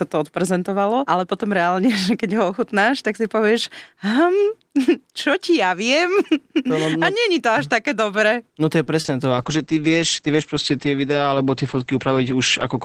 sa to odprezentovalo, ale potom reálne, že keď ho ochutnáš, tak si povieš, hm, čo ti ja viem? No, no, no, a není to až také dobré. No to je presne to. Akože ty vieš, ty vieš proste tie videá alebo tie fotky upraviť už